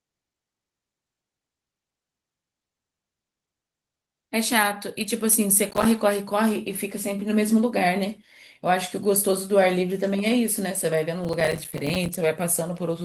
É chato. E tipo assim, você corre, corre, corre e fica sempre no mesmo lugar, né? Eu acho que o gostoso do ar livre também é isso, né? Você vai vendo lugares diferentes, você vai passando por outros